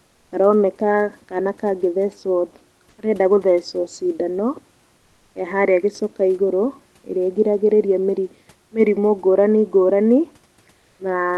Karoneka kana kangĩthecwo, karenda gũthecwo cindano harĩa gĩcoka ĩgũrũ. Ĩrĩa egiragĩrĩria mĩrĩmu ngũrani ngũrani. Na